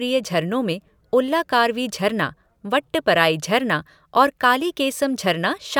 झरनों में उल्लाकार्वी झरना, वट्टपराई झरना और कालीकेसम झरना